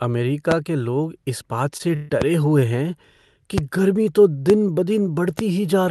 America के लोग इस बात से डरे हुए हैं कि गर्मी तो दिन ब दिन बढ़ती ही जा